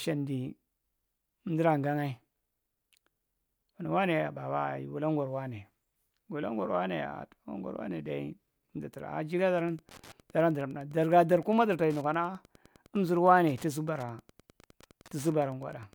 emdura ganyae kana wanae baba yuwula gor waanae guwula gor waanae ya aa iti’kwa gor waanae dayi emta traa aa jira daran daran dar’mtda dar- ra dar kumma darta nukanaa emzur waanae tusu bara tusu bara gwa’dai